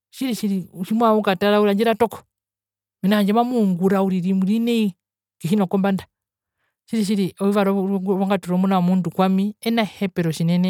Tjiri tjiri tjimohara okutatara tjandje ratoko mena rokutja tajndje mamuungura muri nai kehi nokombanda, tjiri tjiri eyuva rongwatero yomuna womundu kwami enahepero tjinene